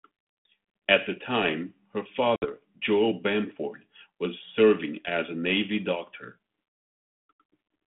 At the time, her father, Joel Bamford, was serving as a Navy doctor.